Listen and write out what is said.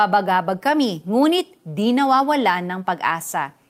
nababagabag kami. Ngunit di nawawalan ng pag-asa.